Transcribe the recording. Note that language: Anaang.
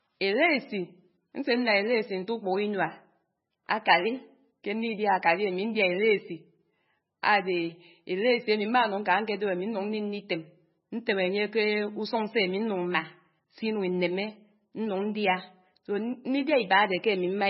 Élési, nsé nlád élési nt'uŕpukó inuá ákáli ké nni diáhá ákáli ámi ndiá élési ádêhé élési ámi nmá nuń nká ǹkédéb ámi nun̄ nnìnì tém, ntém ányé k’ùsùn̄ sé ámi nnun̄ mmá sìnun̄ ìnémé nnun̄ ndiá, so nnidiá ìbádé ké ámi mmá